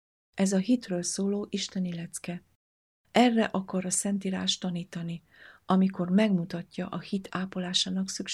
Ez a hitről szóló isteni lecke. Erre akar a Szentírás tanítani, amikor megmutatja a hit ápolásának